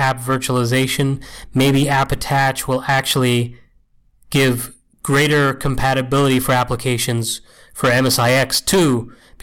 app virtualization, maybe app attach will actually give greater compatibility for applications for MSIX too,